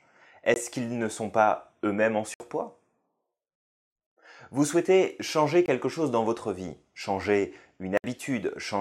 Est-ce qu'ils ne sont pas eux-mêmes en surpoids Vous souhaitez changer quelque chose dans votre vie changer une habitude, changer